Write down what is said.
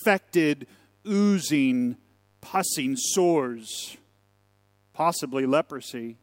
infected, oozing, pussing sores, possibly leprosy,